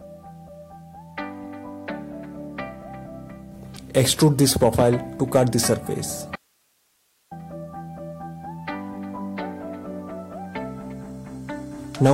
extrude this profile to cut the surface. Now